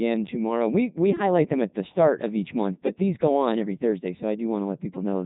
again tomorrow. We we highlight them at the start of each month, but these go on every Thursday. So I do want to let people know